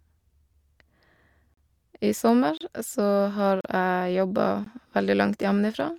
I sommer så har jeg jobba veldig langt hjemmefra.